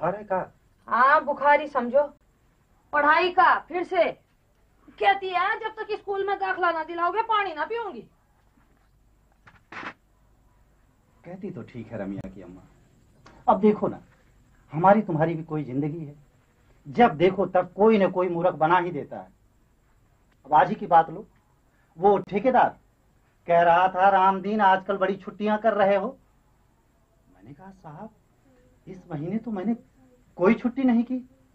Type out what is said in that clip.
है का हाँ बुखार ही समझो पढ़ाई का फिर से कहती है जब तक स्कूल में दाखला ना दिलाओगे पानी ना पीऊंगी कहती तो ठीक है रमिया की अम्मा अब देखो ना हमारी तुम्हारी भी कोई जिंदगी है जब देखो तब कोई ना कोई मूर्ख बना ही देता है अब आज ही की बात लो वो ठेकेदार कह रहा था रामदीन आजकल बड़ी छुट्टियां कर रहे हो मैंने कहा साहब इस महीने तो मैंने कोई छुट्टी नहीं की